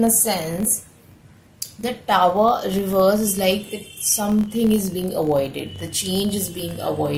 the sense the tower reverse is like something is being avoided the change is being avoided